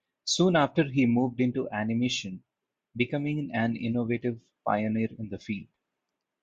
Soon after he moved into animation, becoming an innovative pioneer in the field.